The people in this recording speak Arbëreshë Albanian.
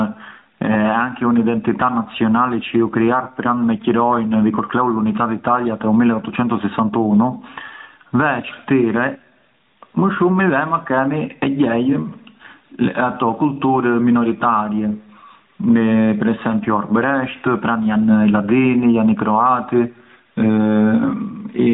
e anchi un’identità nazionali çë ju kriar pranë me qëroin di kur kleu l’Unità d’Italia te u milleottucentusissantunu, veç këtire, më shumë midhema kemi, gjejëm ato kulturë minoritarie, per esempiu arbëreshët, pran jan midhe i ladini, jan i croati, i